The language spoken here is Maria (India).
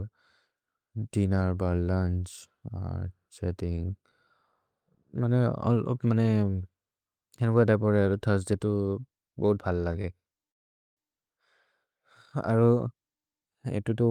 दिन्नेर् ब, lunch, setting, मने अरु थुर्स्दय् तु बोहोत् भल लगे। अरु इतु तु